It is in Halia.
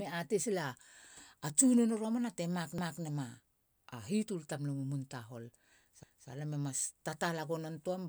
atei sila tsunono romana te mak nema a hitol tamlam u mountahol. Sa lam e mas tataala gonon töam